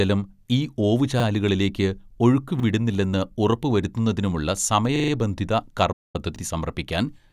ഈ ഓവുചാലുകളിലേക്ക് ഒഴുക്കിവിടുന്നില്ലെന്ന് ഉറപ്പുവരുത്തുന്നതിനുമുള്ള സമയബന്ധിത കര്‍മ്മപദ്ധതി സമര്‍പ്പിക്കാന്‍